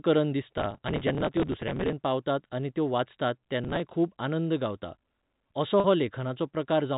करन दिसता आनी जेन्ना त्यो दुसऱ्यामेरेन पावतात आनी त्यो वाचतात तेन्नाय खूब आनंद गावता. असो हो लेखनाचो प्रकार